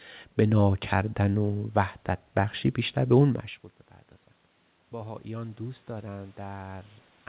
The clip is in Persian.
بنا کردن و وحدت بخشی بیشتر به اون مشغول بپردازند باهائیان دوست دارند در امری